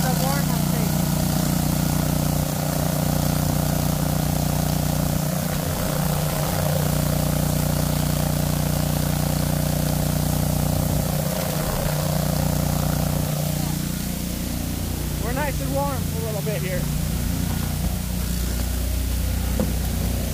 bit here.